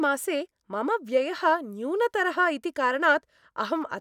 मासे, मम व्ययः न्यूनतरः इति कारणात् अहम्